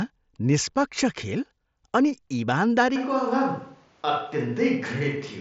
निष्पक्ष खेल अनि इमानदारीको अभाव अत्यन्तै घृणित थियो।